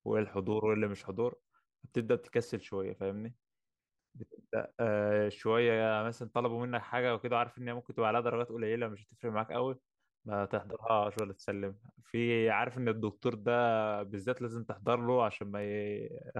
وايه الحضور وايه اللي مش حضور بتبدأ تكسل شوية فاهمني لا آه شوية مثلا طلبوا منك حاجة وكده عارف إن هي ممكن تبقى عليها درجات قليلة مش هتفرق معاك أوي ما تحضرهاش ولا تسلم في عارف إن الدكتور ده بالذات لازم تحضر له عشان ما يرخمش